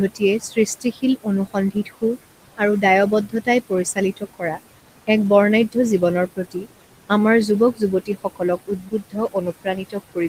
পদ্ধতিয়ে সৃষ্টিশীল, অনুসন্ধিৎসু আৰু দায়বদ্ধতাই পৰিচালিত কৰা এক বৰ্ণাঢ্য জীৱনৰ প্ৰতি আমাৰ যুৱক যুৱতীসকলক উদ্বুদ্ধ অনুপ্ৰাণিত কৰিব